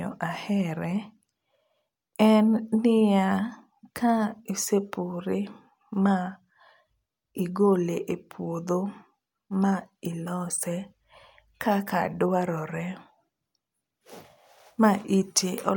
ahere en niya, ka isepure ma igole e puodho ma ilose kaka dwarore ma ite